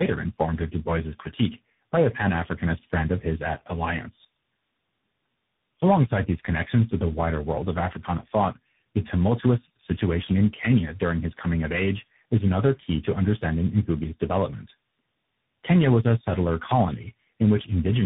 later informed of Du Bois's critique by a Pan Africanist friend of his at Alliance. Alongside these connections to the wider world of Africana thought, the tumultuous situation in Kenya during his coming of age is another key to understanding Ngugi's development. Kenya was a settler colony in which indigenous